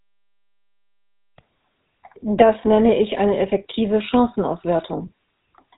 Das nenne ich eine effektive Chancenauswertung!